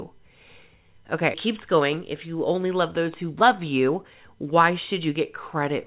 Okay, it keeps going. If you only love those who love you, why should you get credit